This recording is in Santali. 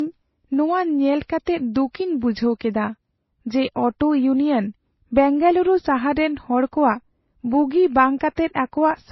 ᱱᱚᱣᱟ ᱧᱮᱞ ᱠᱟᱛᱮᱜ ᱫᱩᱠᱤᱧ ᱵᱩᱡᱷᱟᱹᱣ ᱠᱮᱫᱟ ᱡᱮ ᱚᱴᱳ ᱤᱭᱩᱱᱤᱭᱚᱱ ᱵᱮᱝᱜᱟᱞᱩᱨᱩ ᱥᱟᱦᱟᱨ ᱨᱮᱱ ᱦᱚᱲ ᱠᱚᱣᱟᱜ ᱵᱩᱜᱤ ᱵᱟᱝ ᱠᱟᱛᱮᱜ ᱟᱠᱚᱣᱟᱜ